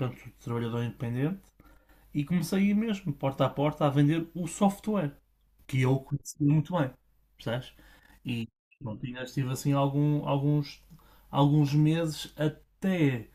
pronto, trabalhador independente e comecei a ir mesmo, porta a porta, a vender o software, que eu conhecia muito bem, percebes? E pronto, ainda estive assim algum- alguns, alguns meses até